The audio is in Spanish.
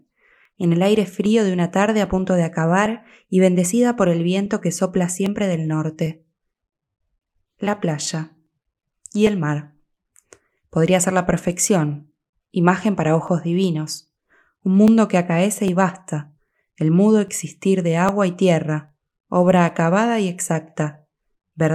En el aire frío de una tarde a punto de acabar y bendecida por el viento que sopla siempre del norte. La playa. Y el mar. Podría ser la perfección, imagen para ojos divinos, un mundo que acaece y basta, el mudo existir de agua y tierra, obra acabada y exacta,